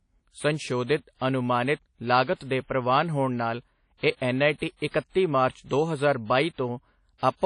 ਸੰਸ਼ੋਧਿਤ ਅਨੁਮਾਨਿਤ ਲਾਗਤ ਦੇ ਪ੍ਰਵਾਨ ਹੋਣ ਨਾਲ ਇਹ ਐੱਨਆਈਟੀ ਇਕੱਤੀ ਮਾਰਚ ਦੋ ਹਜ਼ਾਰ ਬਾਈ ਤੋਂ ਆਪੋ